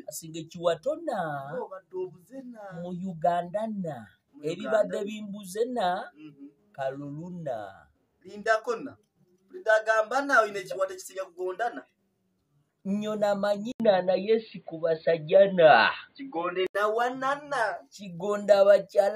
asinga ekiwatona mu uganda na ebibadde bimbuze na mhm. kalulu na lindakona lidagamba nawe ina ekiwata ekisinga kugondana nyona manyina na yesi kubasajana kigonde na wanana kigonda bakyalana